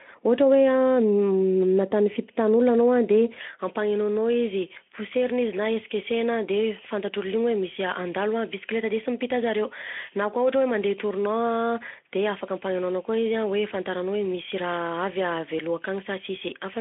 ohatra hoe aminà tany fimpitan'olona anao ana de ampanenonao izy poserina izy na hesikesehina, de fantatr'olona iny hoe misy an handalo bisikileta de sy mipita zareo, na koa ohatra hoe madeha tournant an de afaka hampanenonao koa izy an hoe: afantaranao misy raha avy avy aloha akany sa tsisy,